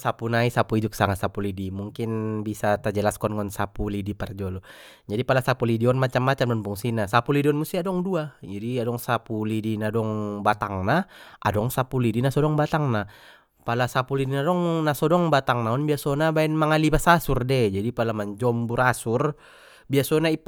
sapu nai sapu ijuk sanga sapu lidi, mungkin bisa ta jelaskon ngon sapu lidi parjolo jadi pala sapu lidi on macam macam don fungsina sapu lidi on muse adong dua jadi adong sapu lidi na dong batang na adong sapu lidi na sodong batang na pala sapulidi na dong-na sodong batang na on biasona baen malibas asur dei jadi pala manjombur asur biasona di